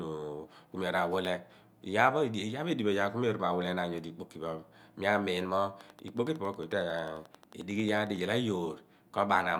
oo ku mi awilenaan nyo di ikpoki pho. I yaar pho edighibo ku mi a wile naan bo nyo di ikpoki pho miuwa mo ikpoki pho e kom libaaghaami ingo i yoor.